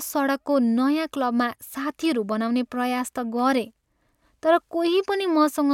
सडकको नयाँ क्लबमा साथीहरू बनाउने प्रयास त गरेँ, तर कोही पनि मसँग